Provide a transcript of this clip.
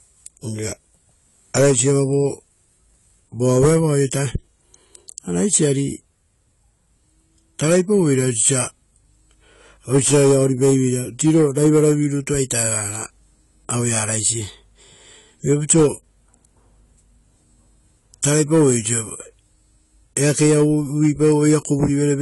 Araisi va vo, voauea vaoita, arais ari taraipaiveiraoisoita osa osa oira oripai-veira riro raivarovi rutuaita evara. Aueia arais viapau oiso tarapau oso eakeia uvuipau aira kuvurivere